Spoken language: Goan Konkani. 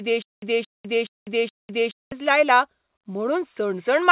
ऍस. लायला म्हुणून सणसण